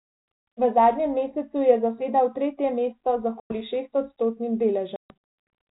V zadnjem mesecu je zasedal tretje mesto z okoli šestodstotnim deležem.